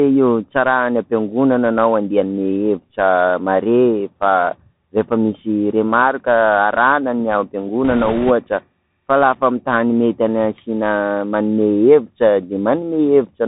ley io, tsa raha any am-piangonana anao anome hevitra mare, fa rehafa misy remarque arahana any am-piangonana ohatra, fa la fa amin'ny tany mety anasina manome hezvitra de manome hevitra